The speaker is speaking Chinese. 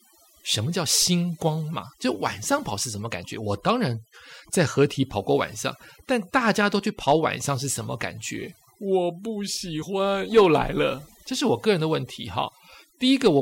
什么叫星光马，就晚上跑是什么感觉？我当然在合体跑过晚上，但大家都去跑晚上是什么感觉？我不喜欢，又来了，这是我个人的问题哈。第一个我